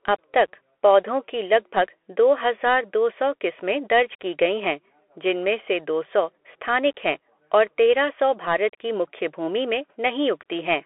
अब तक, पौधों की लगभग दो हज़ार दो सौ किस्में दर्ज की गई हैं, जिनमें से दो सौ स्थानिक हैं और तेरह सौ भारत की मुख्य भूमि में नहीं उगती हैं।